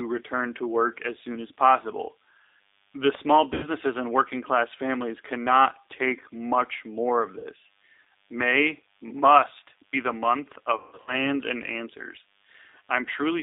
return to work as soon as possible. The small businesses and working class families cannot take much more of this. May must be the month of plans and answers. I'm truly